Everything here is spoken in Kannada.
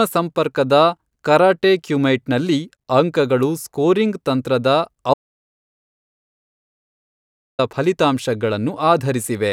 ಸಂಪರ್ಕದ ಕರಾಟೆ ಕ್ಯುಮೈಟ್ನಲ್ಲಿ, ಅಂಕಗಳು ಸ್ಕೋರಿಂಗ್ ತಂತ್ರದ ಫಲಿತಾಂಶಗಳನ್ನು ಆಧರಿಸಿವೆ.